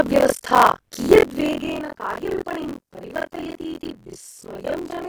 अर्थव्यवस्था कियद्वेगेन कार्यविपणिं परिवर्त्तयतीति विस्मयं जनयति।